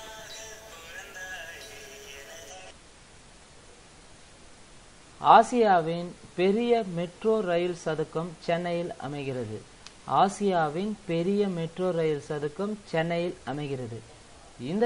ஆசியாவின் பெரிய metro rail சதுக்கம் சென்னையில் அமைகிறது ஆசியாவின் பெரிய மெட்ரோ ரயில் சதுக்கம் சென்னையில் அமைகிறது இந்த